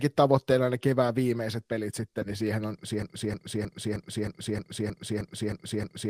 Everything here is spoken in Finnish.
tavoitteena ne kevään viimeiset pelit sitten, niin siihen on, siihen